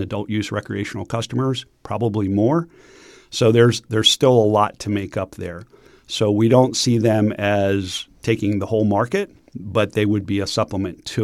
adult use recreational customers, probably more. So there's there's still a lot to make up there. So we don't see them as taking the whole market, but they would be a supplement to